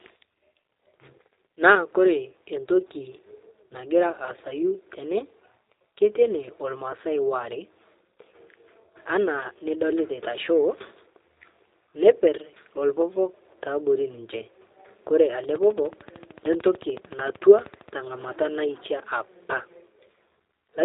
Ore entoki nagiraa asaa tene naa ketii ene irmaasai are ena enidolita eitashe